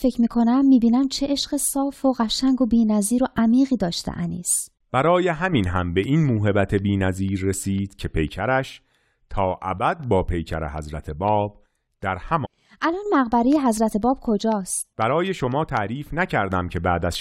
فکر میکنم میبینم چه عشق صاف و قشنگ و بینظیر و عمیقی داشته انیس برای همین هم به این موهبت بینظیر رسید که پیکرش تا ابد با پیکر حضرت باب در هم الان مقبره حضرت باب کجاست؟ برای شما تعریف نکردم که بعد از